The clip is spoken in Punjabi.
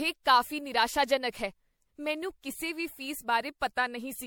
ਇਹ ਕਾਫ਼ੀ ਨਿਰਾਸ਼ਾਜਨਕ ਹੈ। ਮੈਨੂੰ ਕਿਸੇ ਵੀ ਫ਼ੀਸ ਬਾਰੇ ਪਤਾ ਨਹੀਂ ਸੀ।